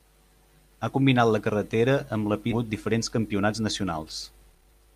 Ha combinat la carretera amb la obtingut diferents campionats nacionals.